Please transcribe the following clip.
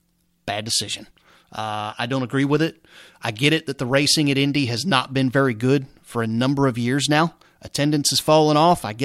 Bad decision. Uh, I don't agree with it. I get it that the racing at Indy has not been very good for a number of years now. Attendance has fallen off. I